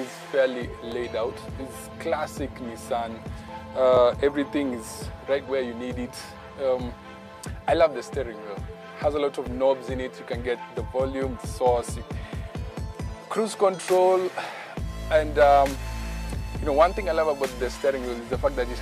is fairly laid out. It's classic Nissan. Uh, everything is right where you need it. Um, I love the steering wheel. Has a lot of knobs in it. You can get the volume, the source, cruise control, and um, you know one thing I love about the steering wheel is the fact that it